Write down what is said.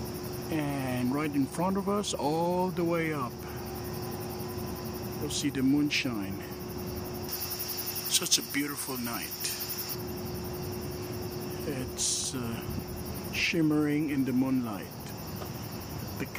And right in front of us, all the way up, you'll see the moonshine. Such a beautiful night. It's uh, shimmering in the moonlight. The